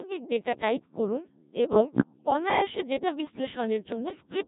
data type করুন এবং অনায়াসে ডেটা বিশ্লেষণের জন্য স্ক্রিপ্ট